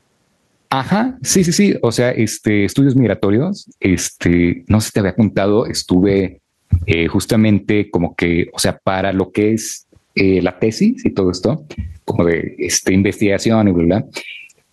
Ajá, sí, sí, sí. O sea, este, estudios migratorios, este, no sé si te había contado, estuve eh, justamente como que, o sea, para lo que es eh, la tesis y todo esto, como de este, investigación y bla, bla, bla,